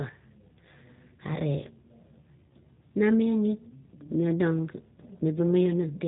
are namengit maiong meba miongtiat,